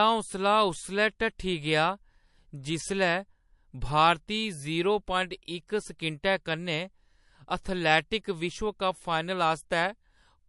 हौसला उसलै ढट्ठी गेआ जिसलै भारती जीरो प्वांइट इक सकिंटै कन्नै एथलैटिक विश्व कप फाइनल आस्तै